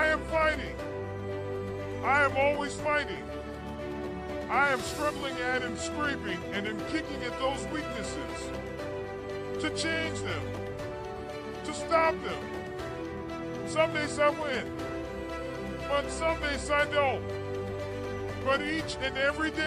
am fighting. I am always fighting. I am struggling at and scraping and am kicking at those weaknesses to change them, to stop them. Some days I win, but some days I don't. But each and every